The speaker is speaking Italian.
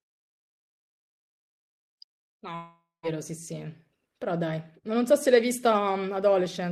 No, vero, sì, sì. Però dai, non so se l'hai vista mm, Adolescence,